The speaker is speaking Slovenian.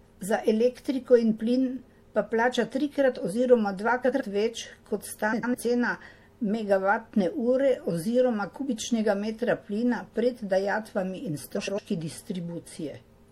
Za elektriko in plin pa plača trikrat oziroma dvakrat več, kot stane cena megavatne ure oziroma kubičnega metra plina pred dajatvami in stroški distribucije.